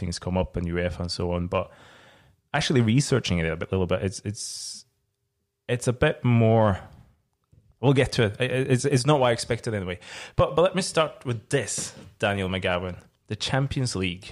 things come up and UEFA and so on. But actually researching it a bit, a little bit, it's it's it's a bit more. We'll get to it. It's, it's not what I expected anyway. But but let me start with this, Daniel McGowan, the Champions League.